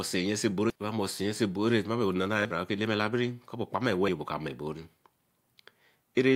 nyese bore nana Eleme labiri ko okpama eweej yo ba oka mai ebori